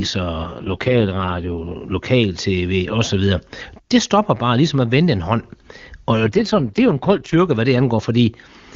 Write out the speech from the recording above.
aviser, lokalradio, lokal-tv osv. Det stopper bare ligesom at vende en hånd. Og det er, sådan, det er jo en kold tyrke, hvad det angår, fordi,